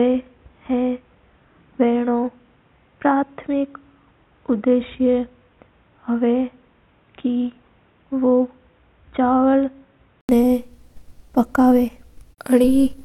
हा बानो प्रमाटिक काम हवा हा बा चावल ना पकावा